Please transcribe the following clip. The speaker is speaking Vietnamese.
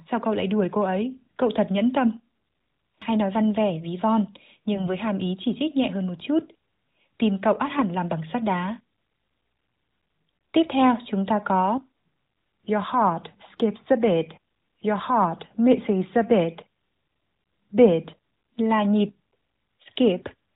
sao cậu lại đuổi cô ấy? Cậu thật nhẫn tâm. Hay nói văn vẻ ví von, nhưng với hàm ý chỉ trích nhẹ hơn một chút. Tìm cậu át hẳn làm bằng sắt đá. Tiếp theo chúng ta có Your heart skips a beat. Your heart misses a beat. Beat là nhịp, skip